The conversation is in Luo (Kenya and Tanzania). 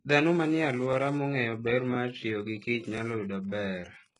Dhano manie alwora mong'eyo ber mar tiyo gi kich nyalo yudo ber.